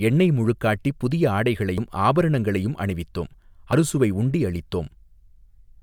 எண்ணெய் முழுக்காட்டிப் புதிய ஆடைகளையும் ஆபரனங்களையும் அணிவித்தோம் அறுசுவை உண்டி அளித்தோம்.